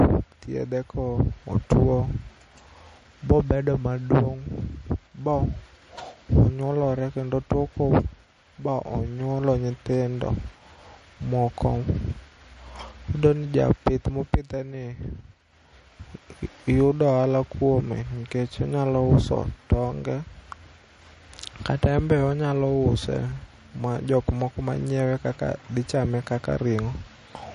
Ithiedhe kotuo bobedo maduong' bonyuolore kendo toko ba onyuolo nyithindo moko. Iyudoni japith mopidheni yudo ohala kuome nikech onyalo uso tonge kata enbe onyalo use ma jokmoko manyiewe kaka dhi chame kaka ring'o.